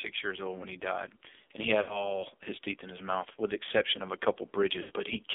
years old when he died, and he had all his teeth in his mouth, with the exception of a couple bridges. But he